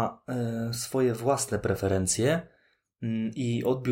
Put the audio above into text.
y, swoje własne preferencje, Mm, i odbiór